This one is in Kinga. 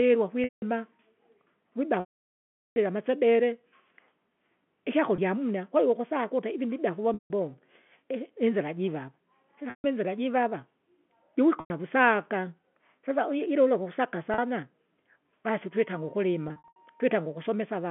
kwilima, wiba amasebele. Ikyakurya amuna kwahiyo ukusa ukute ivi ndibea kuvomba imbombo, i- inzira jivava sasa inzira jivava, jiwikona wusaka, sasa wi- ilula uksaka sana, basi twitanga, ukulima, twitange ukusomesa